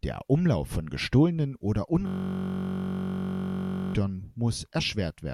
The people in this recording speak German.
Der Umlauf von gestohlenen oder Kulturgütern muss erschwert